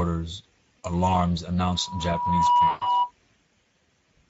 quarters alarms announced Japanese planes.